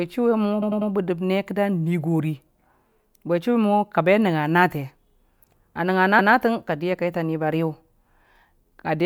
he dan dwigori bwe chʊwiya mʊwe ka be a nəngnga nate, a nəngnga natəng ka diya ya kaita ni bariyʊ a di